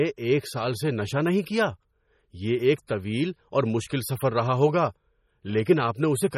ایک سال سے نشہ نہیں کیا! یہ ایک طویل اور مشکل سفر رہا ہوگا، لیکن آپ نے اسے